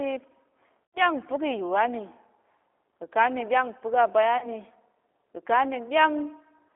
ɗya̱ng mpə́k ìyu á mi, ukəka mi ɗyáng mpə́k abai á mi, ukəka mi ɗyáng